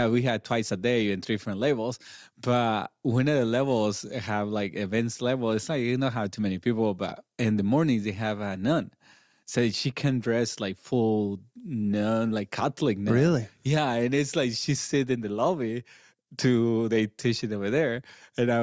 We had twice a day in three different levels, but one of the levels have like events level. It's like you know how too many people, but in the mornings they have a none said she can dress like full nun, like Catholic nun. Really? Yeah, and it's like she sit in the lobby to they teach it over there, and I